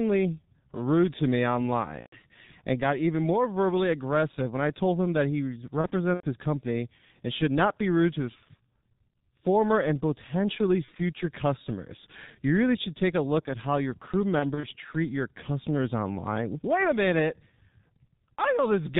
rude to me online and got even more verbally aggressive when I told him that he represents his company and should not be rude to his f- former and potentially future customers. You really should take a look at how your crew members treat your customers online. Wait a minute. I know this